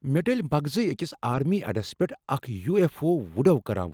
مےٚ ڈٔلۍ مغزٕے أکس آرمی اڑس پیٹھٕ اکھ یوٗ ایف اٗو وڈو کران